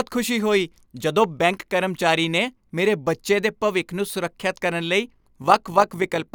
ਖੁਸ਼ੀ ਹੋਈ ਜਦੋਂ ਬੈਂਕ ਕਰਮਚਾਰੀ ਨੇ ਮੇਰੇ ਬੱਚੇ ਦੇ ਭਵਿੱਖ ਨੂੰ ਸੁਰੱਖਿਅਤ ਕਰਨ ਲਈ ਵੱਖ ਵੱਖ ਵਿਕਲਪਾਂ